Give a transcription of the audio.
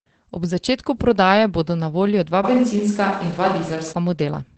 Ob začetku prodaje bodo na voljo dva bencinska in dva dizelska modela.